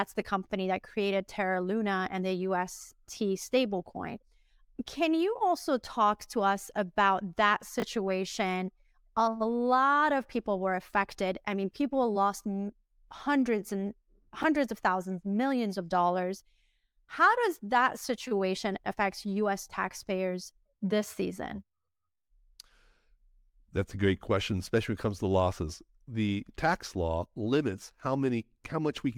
that's the company that created Terra Luna and the UST stablecoin. Can you also talk to us about that situation? A lot of people were affected. I mean, people lost hundreds and hundreds of thousands, millions of dollars. How does that situation affect U.S. taxpayers this season? That's a great question, especially when it comes to losses. The tax law limits how many, how much we